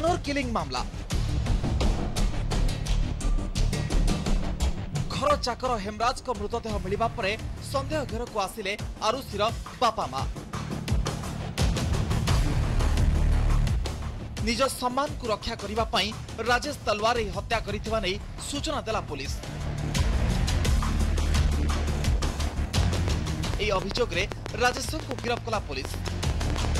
অনর কিলিং মামলা ঘর চাকর হেমরাজ মৃতদেহ মিলবা পরে সন্দেহ ঘেরক আসলে আরুষির বাপা মা নিজ সম্মান রক্ষা করা রাজেশ তলওয়ার এই হত্যা করা সূচনা দেলা পুলিশ এই অভিযোগে রাজেশ গিরফ কলা পুলিশ